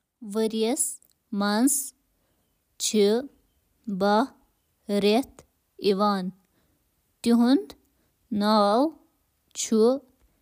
جنؤری پٮ۪ٹھٕ شُروٗع گَژھن وٲلۍ ؤرۍ یِکۍ باہ, رٮ۪تھ چھِ